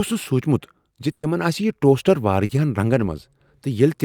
اوس نہٕ سوچمت ز تمن آسہ یہ ٹوسٹر واریاہن رنگن منٛز تہٕ ییٚلہ